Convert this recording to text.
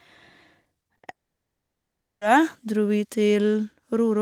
Aure dro vi til Røros.